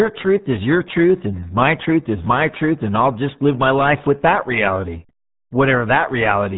truth is your truth, and my truth is my truth, and I'll just live my life with that reality, whatever that reality